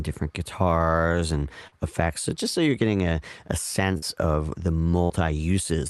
different guitars and effects. So, just so you're getting a, a sense of the multi uses